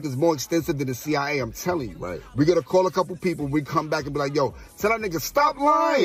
is more extensive than the CIA, I'm telling you. Right. We're going to call a couple people. We come back and be like, yo, tell that nigga, stop lying.